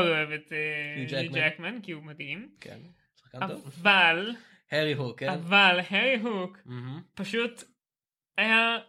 אוהב את ג'קמן אה, כי הוא מדהים. כן, שחקן טוב. אבל... הארי הוק, כן. אבל הארי הוק פשוט היה